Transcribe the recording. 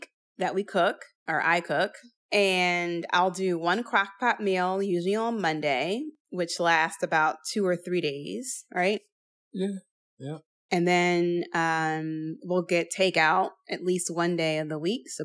that we cook or I cook. And I'll do one crock pot meal usually on Monday which lasts about two or three days, right? Yeah, yeah. And then um, we'll get takeout at least one day of the week,